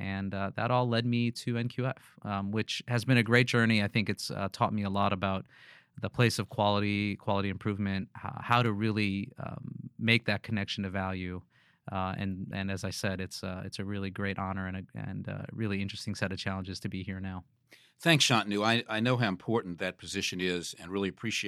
And uh, that all led me to NQF, um, which has been a great journey. I think it's uh, taught me a lot about the place of quality, quality improvement, how, how to really um, make that connection to value. Uh, and and as I said, it's uh, it's a really great honor and a, and a really interesting set of challenges to be here now. Thanks, Shantanu. I, I know how important that position is and really appreciate